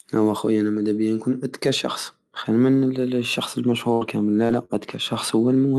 اواه خويا انا مدابيا نكون اذكى شخص خير من الشخص ال- المشهور كامل لالا اذكى شخص هو المهم